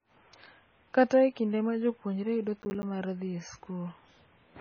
Kata e kinde ma jopuonjre yudo thuolo mar dhi e skul,